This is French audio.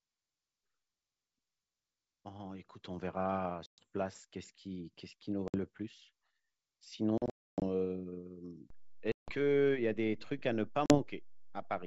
Oh, écoute, on verra place qu'est-ce qui, qu'est-ce qui nous va le plus. Sinon, euh, est-ce qu'il y a des trucs à ne pas manquer à Paris?